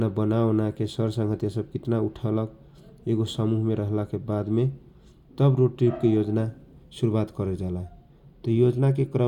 बना ओना के सरसामान सरसङ्गीतिया सब कितना उठल एगो समूह मे रहल के वादमे तब रोड ट्रीप मे योङमा गुरुवात करे जावला । त योजना